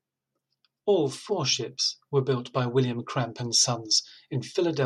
All four ships were built by William Cramp and Sons in